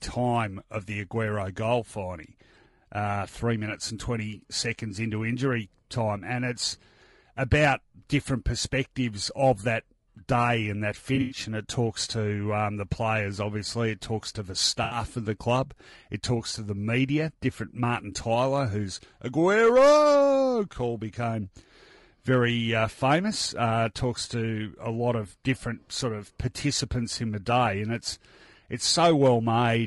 time of the Aguero goal, finally, uh, three minutes and 20 seconds into injury time. And it's about different perspectives of that day and that finish. And it talks to um, the players, obviously. It talks to the staff of the club. It talks to the media. Different Martin Tyler, who's Aguero call became very uh, famous, uh, talks to a lot of different sort of participants in the day, and it's it's so well made